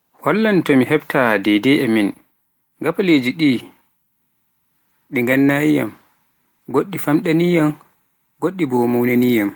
Hollam to mi heɓta deydey e min, gafaleeji ɗii ɗi gannaayi yam, goɗɗi famɗanii yam, goɗɗi boo mawnanii yam.